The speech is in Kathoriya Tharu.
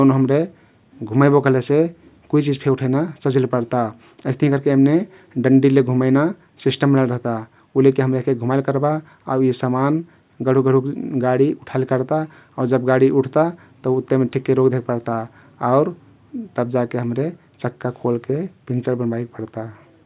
जउन हम्रे घुमैबो कहलेसे कुई चिझ फे उठैना सहजिल पर्ता । अइस्तहिं करके यमने डण्डी ले घुमैना सिस्टम मिलाइल रहता । उ लैके हम्रे घुमाइल करबा आउ यी समान गढु गढु गाडी उठइल करता आउ जब उठ्ता तउ उत्तेमे ठिक्के रोक देहेक पर्ता आउर तब जाके हम्रे चक्का खोलके पिन्चर बनबाईक पर्ता ।